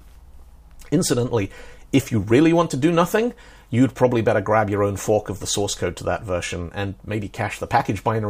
Incidentally, if you really want to do nothing, you'd probably better grab your own fork of the source code to that version and maybe cache the package binaries